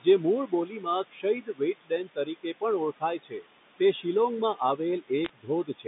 જે મૂળ બોલીમાં ક્ષૈદ વેઇટડેન તરીકે પણ ઓળખાય છે, તે શિલોંગમાં આવેલ એક ધોધ